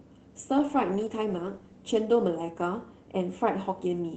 Stir Fried Mee Tai Mak Chendol Melaka and Fried Hokkien Mee